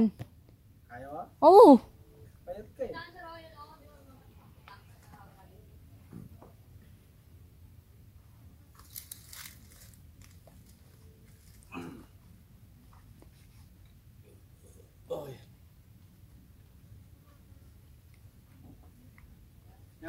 Kaya ba? Oo.